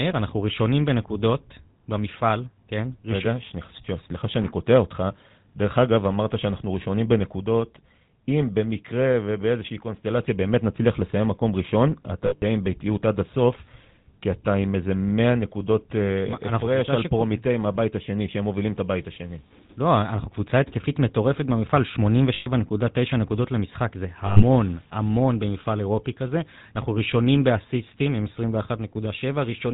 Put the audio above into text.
אנחנו ראשונים בנקודות במפעל, כן? רגע, שנייה, סליחה שאני קוטע אותך. דרך אגב, אמרת שאנחנו ראשונים בנקודות. אם במקרה ובאיזושהי קונסטלציה באמת נצליח לסיים מקום ראשון, אתה תהיה עם ביתיות עד הסוף. כי אתה עם איזה 100 נקודות אה, הפרש על ש... פרומיטי מהבית השני, שהם מובילים את הבית השני. לא, אנחנו קבוצה התקפית מטורפת במפעל, 87.9 נקודות למשחק, זה המון, המון במפעל אירופי כזה. אנחנו ראשונים באסיסטים עם 21.7, ראשונים